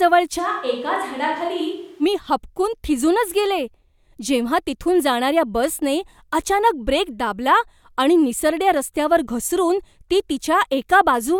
हायवेजवळच्या एका झाडाखाली मी हबकून थिजूनच गेले, जेव्हा तिथून जाणाऱ्या बसने अचानक ब्रेक दाबला आणि निसरड्या रस्त्यावर घसरून ती तिच्या एका बाजूवर